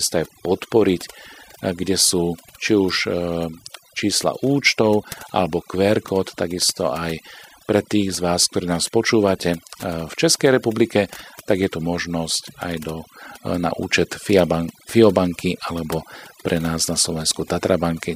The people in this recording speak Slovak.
takisto aj podporiť, eh, kde sú či už čísla účtov alebo QR kód, takisto aj pre tých z vás, ktorí nás počúvate eh, v Českej republike, tak je tu možnosť aj do, eh, na účet FIOBanky alebo pre nás na Slovensku Tatra banky